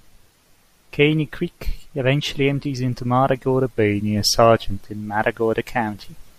Caney Creek eventually empties into Matagorda Bay near Sargent in Matagorda County.